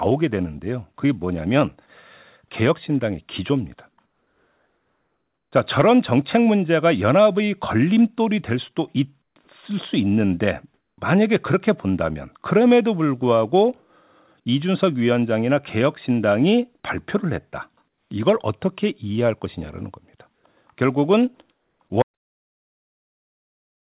나오게 되는데요. 그게 뭐냐면 개혁신당의 기조입니다. 자, 저런 정책 문제가 연합의 걸림돌이 될 수도 있을 수 있는데 만약에 그렇게 본다면 그럼에도 불구하고 이준석 위원장이나 개혁신당이 발표를 했다. 이걸 어떻게 이해할 것이냐라는 겁니다. 결국은